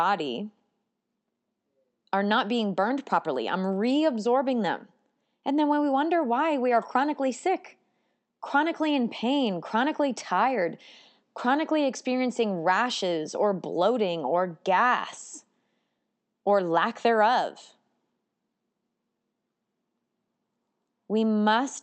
body are not being burned properly. I'm reabsorbing them. And then when we wonder why we are chronically sick, chronically in pain, chronically tired, chronically experiencing rashes or bloating or gas or lack thereof. We must